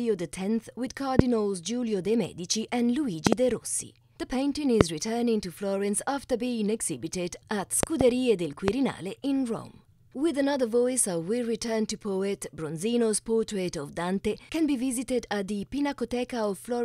X with Cardinals Giulio de' Medici and Luigi de' Rossi. The painting is returning to Florence after being exhibited at Scuderie del Quirinale in Rome. With another voice, uh, we return to poet Bronzino's portrait of Dante can be visited at the Pinacoteca of